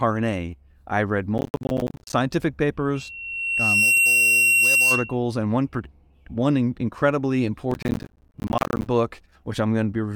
RNA, I read multiple scientific papers, uh, multiple web articles, and one one incredibly important modern book, which I'm going to be